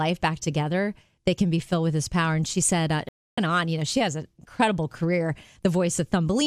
life back together, they can be filled with his power. And she said, uh, went on, you know, she has an incredible career. The voice of Thumbelina,